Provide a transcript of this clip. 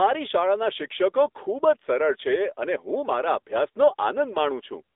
મારી શાળાના શિક્ષકો ખૂબ જ સરળ છે અને હું મારા અભ્યાસનો આનંદ માણું છું.